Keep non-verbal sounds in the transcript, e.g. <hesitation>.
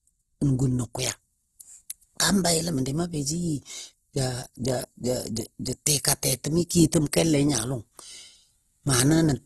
nən gun nə kwiya. Kaam bayɨləm məndi ma be jə yɨ jə ja <hesitation> tika tɛtɛmi kiyotəm kele a nyanga lɔng ma na